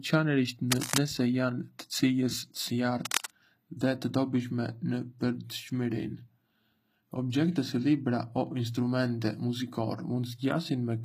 veçanërisht nëse janë të cilësisë së lartë dhe të dobishme në përditshmërinë. Objekte si libra o instrumente muzikore mund të zgjasin me